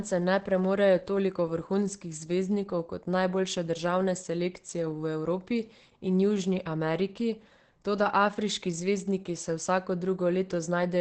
ne premorejo toliko vrhunskih zvezdnikov kot najboljše državne selekcije v Evropi in Južni Ameriki, toda afriški zvezdniki se vsako drugo leto znajdejo